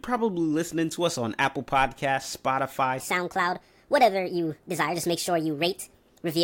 probably listening to us on Apple Podcasts, Spotify, SoundCloud, whatever you desire. Just make sure you rate, review,